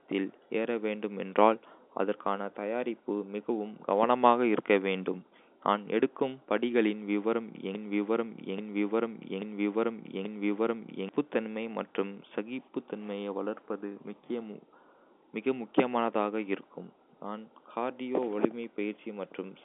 ஏற வேண்டும் என்றால், அதற்கான தயாரிப்பு மிகவும் கவனமாக இருக்க வேண்டும். நான் எடுக்கும் படிகளின் விவரம் சகிப்புத்தன்மை மற்றும் சகிப்புத்தன்மையை வளர்ப்பது மிக முக்கியமானதாக இருக்கும். நான் கார்டியோ, வலிமை பயிற்சி மற்றும்